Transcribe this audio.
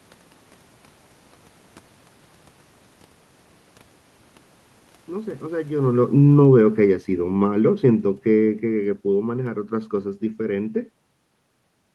No sé, o sea, yo no lo, no veo que haya sido malo. Siento que, que, que pudo manejar otras cosas diferentes,